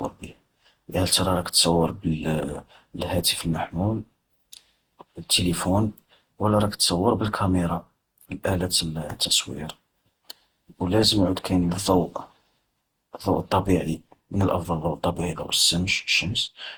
بيها. يا هل ترى راك تصور بال بالهاتف المحمول، التيليفون، ولا راك تصور بالكاميرا ألة التصوير. ولازم يعود كاين الضوء، ضوء طبيعي من الأفضل ضوء طبيعي ضوء السمش الشمس.